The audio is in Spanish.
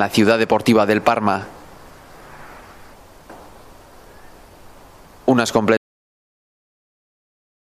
la ciudad deportiva del Parma. Unas completas múltiples